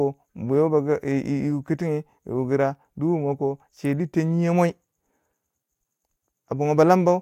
ko nyi wo yi- yi- yi yi wu kitnye yi wu ba gura duk wu mo ko che di teng nyiya moi a bongo ba lamba